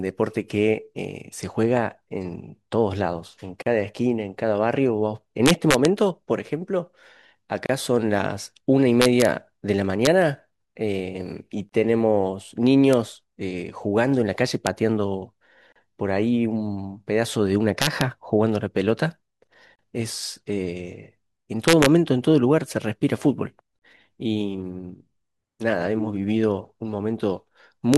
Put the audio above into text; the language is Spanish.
deporte que eh, se juega en todos lados, en cada esquina, en cada barrio. Vos- En este momento, por ejemplo, acá son las una y media de la mañana em, y tenemos niños eh, jugando en la calle, pateando por ahí un pedazo de una caja, jugando a la pelota. Es, eh, en todo momento, en todo lugar se respira fútbol. Y mm, nada, hemos vivido un momento muy